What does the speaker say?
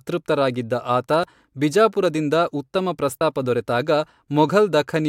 ಅತೃಪ್ತರಾಗಿದ್ದ ಆತ, ಬಿಜಾಪುರದಿಂದ ಉತ್ತಮ ಪ್ರಸ್ತಾಪ ದೊರೆತಾಗ ಮೊಘಲ್ ದಖ್ಖನ್ನಿನ